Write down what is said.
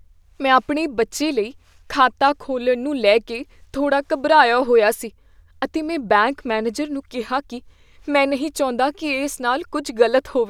ਮੈਂ ਆਪਣੇ ਬੱਚੇ ਲਈ ਖਾਤਾ ਖੋਲ੍ਹਣ ਨੂੰ ਲੈ ਕੇ ਥੋੜਾ ਘਬਰਾਇਆ ਹੋਇਆ ਸੀ ਅਤੇ ਮੈਂ ਬੈਂਕ ਮੈਨੇਜਰ ਨੂੰ ਕਿਹਾ ਕੀ ਮੈਂ ਨਹੀਂ ਚਾਹੁੰਦਾ ਕੀ ਇਸ ਨਾਲ ਕੁੱਝ ਗਲਤ ਹੋਵੇ।